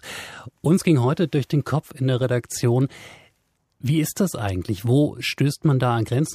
Uns ging heute durch den Kopf in der Redaktion, wie ist das eigentlich? Wo stößt man da an Grenzen?